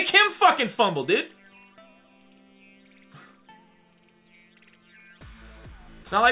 him fucking fumble, dude. It's not like